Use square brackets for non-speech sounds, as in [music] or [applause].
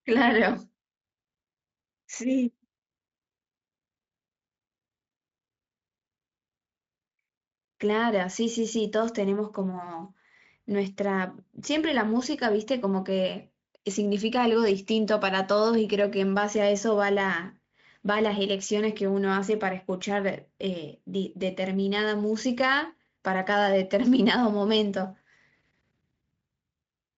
claro, sí, claro, sí, sí, sí, todos tenemos como nuestra, siempre la música, viste, como que significa algo distinto para todos y creo que en base a eso va la, va las elecciones que uno hace para escuchar eh, di- determinada música para cada [laughs] determinado momento.